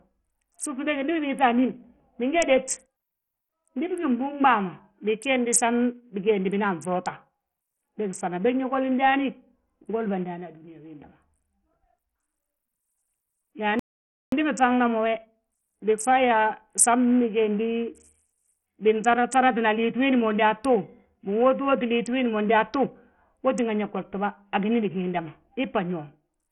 sugi bége ndi bibiiŧa anín, binge dét. Ndi bigi mbúŋm bàa ma, bigeendi sam bigeg binan ŧoota, bég fana bég ño goli ndaani, ngolibà ndaani a dúniyaa wiinda ma. Yaa ndi biŧagna mo we, bifayi yaa sam bigédi, binŧaratŧaratna liiti wiindi ma daatu, binwóoti wóoti liiti wiindi ma undaatu, wee tínga ñe goltibà a ginín giinda ma ibba ñoom.